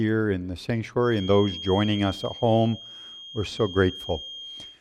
here in the sanctuary and those joining us at home. We're so grateful.